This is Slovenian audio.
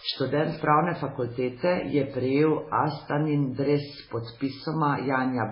Študent pravne fakultete je prejel Astanin dres s podpisoma Janija